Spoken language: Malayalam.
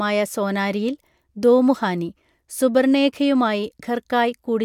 സോനാരിയിൽ (ദോമുഹാനി) സുബർണേഖയുമായി ഖർകായ്